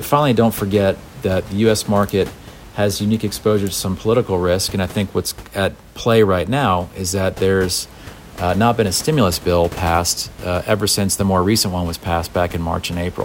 finally, don't forget that the U.S. market has unique exposure to some political risk. And I think what's at play right now is that there's uh, not been a stimulus bill passed uh, ever since the more recent one was passed back in March and April.